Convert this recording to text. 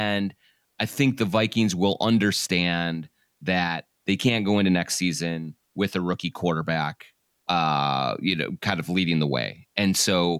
And I think the Vikings will understand that they can't go into next season with a rookie quarterback, uh, you know, kind of leading the way. And so